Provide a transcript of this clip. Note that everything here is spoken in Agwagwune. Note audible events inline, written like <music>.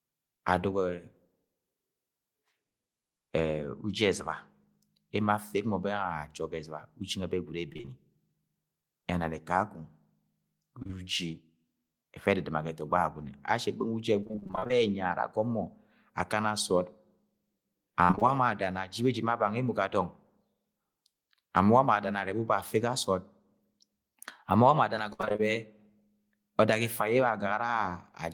adukẹ <hesitation> uji ezɨba emo afek mọ bẹ <hesitation> ajok ga ezɨba uji nwe bẹ gwad ebeni, enani kakong uji nwe efe edɨdɨma ga ẹtọgbọ Agwagune ashi ẹgben nwẹ uji egwugwu ga ẹtọgbọ Agwagune ma bẹ enya ara agọm mọ akana sọọd amuga mọ adana aji beji ma bang emo ga dọng amuga mọ adana arẹbẹ uba afe ga sọọd, amuga mọ adana agọmọ arẹbẹ odak ifa yẹ agara